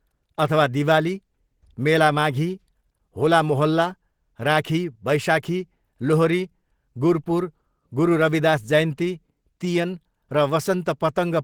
अथवा दिवाली, मेला माघी, होला मोहल्ला, राखी, वैशाखी, लोहरी, गुरपुर, गुरु रविदास जयन्ती, तियन र वसन्त पतङ्ग